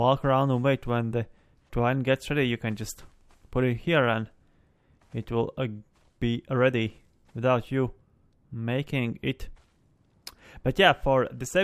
walk around and wait when the twine gets ready. You can just put it here and it will uh, be ready without you making it. But yeah, for this